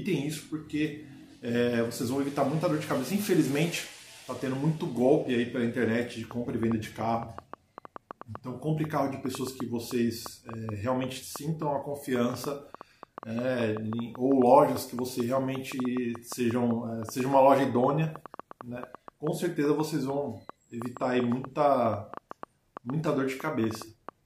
isso porque é, vocês vão evitar muita dor de cabeça. Infelizmente, está tendo muito golpe aí pela internet de compra e venda de carro. Então, compre carro de pessoas que vocês é, realmente sintam a confiança é, ou lojas que você realmente sejam, é, seja uma loja idônea, né? com certeza vocês vão evitar aí muita, muita dor de cabeça.